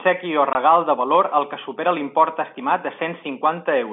obsequi o regal de valor el que supera l'import estimat de cent cinquanta